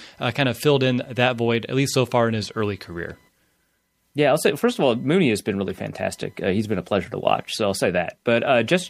uh, kind of filled in that void, at least so far in his early career? Yeah, I'll say first of all, Mooney has been really fantastic. Uh, he's been a pleasure to watch, so I'll say that. But uh, Justin